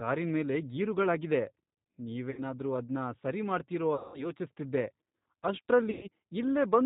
ಕಾರಿನ್ಮೇಲೆ ಗೀರುಗಳಾಗಿದೆ, ನೀವೇನಾದ್ರೂ ಅದ್ನ ಸರಿ ಮಾಡ್ತೀರೋ ಯೋಚಿಸ್ತಿದ್ದೆ. ಅಷ್ಟ್ರಲ್ಲಿ ಇಲ್ಲೇ